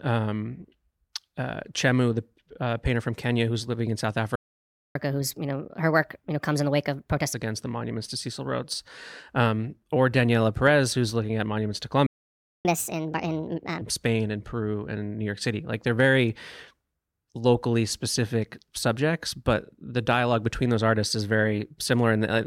um, uh, Chemu, the uh, painter from Kenya who's living in South Africa, who's you know her work you know comes in the wake of protests against the monuments to Cecil Rhodes, um, or Daniela Perez who's looking at monuments to Columbus in in um, Spain and Peru and New York City. Like they're very locally specific subjects, but the dialogue between those artists is very similar, and